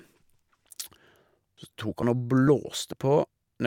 Så tok han og blåste på